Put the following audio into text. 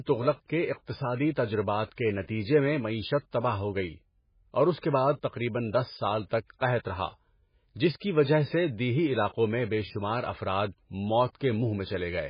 تغلق کے اقتصادی تجربات کے نتیجے میں معیشت تباہ ہو گئی اور اس کے بعد تقریباً دس سال تک قحط رہا جس کی وجہ سے دیہی علاقوں میں بے شمار افراد موت کے منہ میں چلے گئے۔